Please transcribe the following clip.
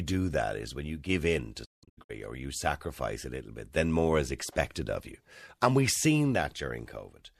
do that is when you give in to some degree or you sacrifice a little bit, then more is expected of you. And we've seen that during COVID.